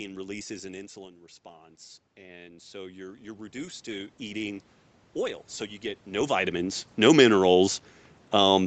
releases an insulin response. And so you're, you're reduced to eating oil. So you get no vitamins, no minerals. Um,